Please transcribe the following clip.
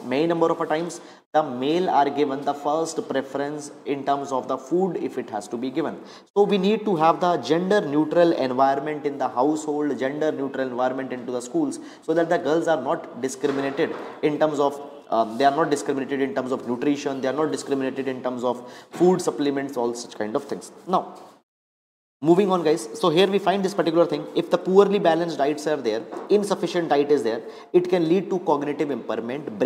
Many number of times, the male are given the first preference in terms of the food if it has to be given. So, we need to have the gender neutral environment in the household, gender neutral environment into the schools so that the girls are not discriminated in terms of um, they are not discriminated in terms of nutrition, they are not discriminated in terms of food supplements, all such kind of things. Now, Moving on guys, so here we find this particular thing, if the poorly balanced diets are there, insufficient diet is there, it can lead to cognitive impairment,